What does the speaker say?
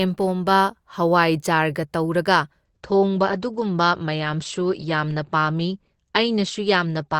ꯆꯒꯦꯝꯄꯣꯝꯕ, ꯍꯋꯥꯏꯖꯥꯔꯒ ꯇꯧꯔꯒ ꯊꯣꯡꯕ ꯑꯗꯨꯒꯨꯝꯕ ꯃꯌꯥꯝꯁꯨ ꯌꯥꯝꯅ ꯄꯥꯝꯃꯤ, ꯑꯩꯅꯁꯨ ꯌꯥꯝꯅ